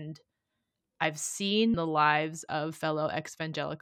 I've seen the lives of fellow evangelicals.